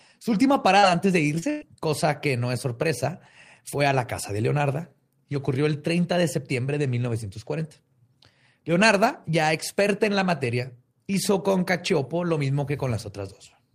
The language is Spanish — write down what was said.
Su última parada antes de irse, cosa que no es sorpresa, fue a la casa de Leonarda y ocurrió el 30 de septiembre de 1940. Leonarda, ya experta en la materia, hizo con Cachiopo lo mismo que con las otras dos.